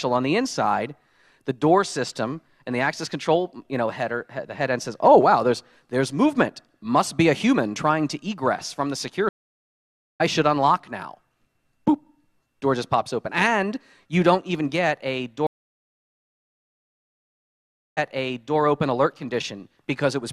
on the inside, the door system and the access control you know, header, the head end says, oh, wow, there's, there's movement. Must be a human trying to egress from the secure I should unlock now. Boop, door just pops open. And you don't even get a door open alert condition because it was